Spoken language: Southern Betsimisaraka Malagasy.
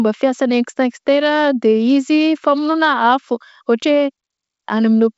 Fomba fiasa ny extinctera de izy famonoana afo ôhatra hoe agny amy